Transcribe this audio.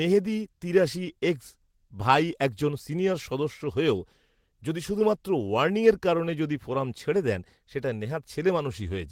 মেহেদী তিরাশি এক্স ভাই একজন সিনিয়র সদস্য হয়েও যদি শুধুমাত্র "ওয়ার্নিং" এর কারণে যদি ফোরাম ছেড়ে দেন সেটা নেহাত ছেলেমানুষী হয়ে